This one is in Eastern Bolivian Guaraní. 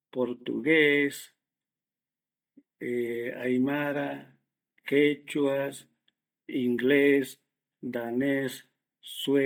Portugues ˂hesitation˃ Aimara, Quechua, Ingles, Danés, Sueco,